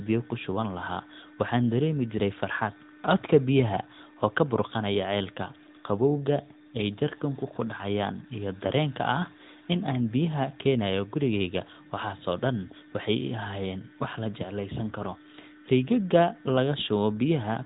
biyo ka shuban lahaa, waxaan dareemi jiray farxad. Codka biyaha oo ka burqanaya ceelka, qabowga ay jerrycanka ku dhacayaan, iyo dareenka ah in aan biyahan keenayo gurigayga waxaas oo dhan waxay ii ahaayeen wax la jecleysan karo. Riigagga laga shubo biyaha